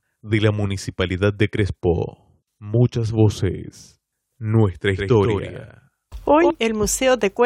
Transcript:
de la Municipalidad de Crespo. Muchas voces, nuestra historia. Hoy el Museo Te